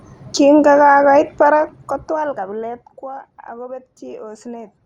kinkokakoit barak kotwal kabilet kwo okobetyi osnet